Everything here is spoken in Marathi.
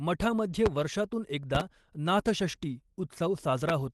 मठामध्ये वर्षातून एकदा नाथषष्ठी उत्सव साजरा